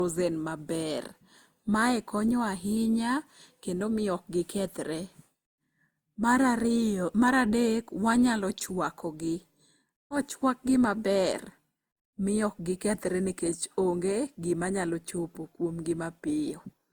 frozen maber. Mae konyo ahinya kendo miyo ok gikethre. mar ariyo mar adek, wanyalo chwakogi. Kochwakgi maber miyo ok gikethre nikech onge gimanyalo chopo kuomgi mapiyo.